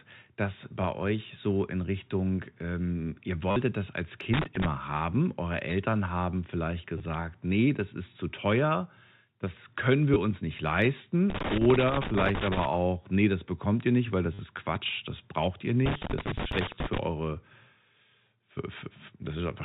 das bei euch so in Richtung, ähm, ihr wolltet das als Kind immer haben, eure Eltern haben vielleicht gesagt, nee, das ist zu teuer, das können wir uns nicht leisten oder vielleicht aber auch, nee, das bekommt ihr nicht, weil das ist Quatsch, das braucht ihr nicht, das ist schlecht für eure das ist einfach